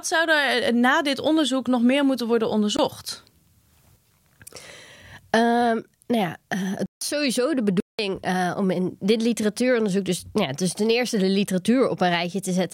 zou er na dit onderzoek nog meer moeten worden onderzocht? Ehm, nou ja, eh, het was sowieso de bedoeling eh, om in dit literatuuronderzoek, dus, nou ja, dus ten eerste de literatuur op een rijtje te zetten,